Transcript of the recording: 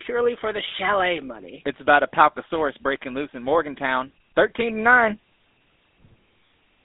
purely for the chalet money. It's about a Palcosaurus breaking loose in Morgantown. Thirteen to nine.